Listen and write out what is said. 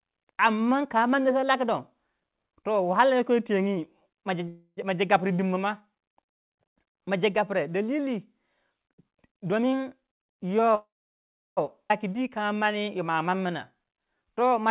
ka mandi sai lakidoh am man maje gapre yi dimma ma maje gapre dalili domin yoh lakidi kamani yo mwa a mammna to ma